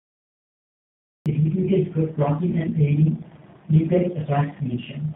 executed for plotting and aiding Lincoln's assassination.